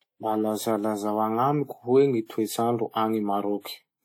Mba lazalazao agnamiko hoe gny toetsandro agny Maroc?